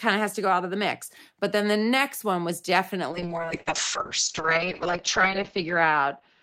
kind of has to go out of the mix. But then the next one was definitely more like the first, right? Like trying to figure out